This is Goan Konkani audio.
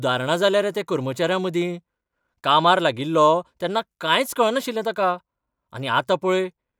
सुदारणा जाल्या रे त्या कर्मचाऱ्यामदीं. कामार लागिल्लो तेन्ना कांयच कळनाशिल्लें ताका, आनी आतां पळय